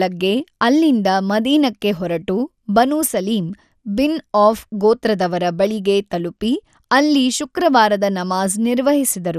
ಬೆಳಗ್ಗೆ ಅಲ್ಲಿಂದ ಮದೀನಕ್ಕೆ ಹೊರಟು ಬನೂ ಸಲೀಂ ಬಿನ್ ಔಫ್ ಗೋತ್ರದವರ ಬಳಿಗೆ ತಲುಪಿ ಅಲ್ಲಿ ಶುಕ್ರವಾರದ ನಮಾಝ್ ನಿರ್ವಹಿಸಿದರು.